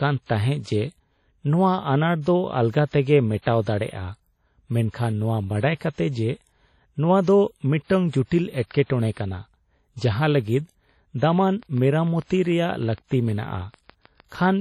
ᱠᱟᱱ ᱛᱟᱦᱮᱸᱜ ᱡᱮ, ᱱᱚᱣᱟ ᱟᱱᱟᱴ ᱫᱚ ᱟᱞᱜᱟ ᱛᱮᱜᱮ ᱢᱮᱴᱟᱣ ᱫᱟᱲᱮᱭᱟᱜᱼᱟ, ᱢᱮᱱᱠᱷᱟᱱ ᱱᱚᱣᱟ ᱵᱟᱰᱟᱭ ᱠᱟᱛᱮᱜ ᱡᱮ ᱱᱚᱣᱟᱫᱚ ᱢᱤᱫᱴᱟᱝ ᱡᱩᱴᱤᱞ ᱮᱴᱠᱮᱴᱚᱲᱮ ᱠᱟᱱᱟ ᱡᱟᱦᱟᱸ ᱞᱟᱹᱜᱤᱫ ᱫᱟᱢᱟᱱ ᱢᱮᱨᱟᱢᱚᱛᱤ ᱨᱮᱭᱟᱜ ᱞᱟᱹᱠᱛᱤ ᱢᱮᱱᱟᱜᱼᱟ, ᱠᱷᱟᱱ